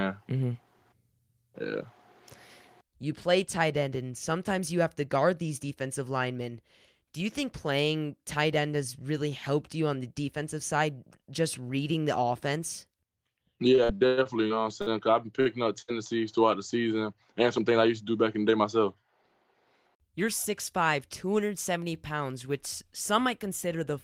end. Mm-hmm. Yeah. You play tight end, and sometimes you have to guard these defensive linemen. Do you think playing tight end has really helped you on the defensive side, just reading the offense? Yeah, definitely. You what I'm saying? Cause I've been picking up tendencies throughout the season and some things I used to do back in the day myself. You're 6'5, 270 pounds, which some might consider the